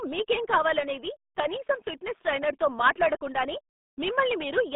మీకేం కావాలనేది కనీసం ఫిట్నెస్ ట్రైనర్తో మాట్లాడకుండానే మిమ్మల్ని మీరు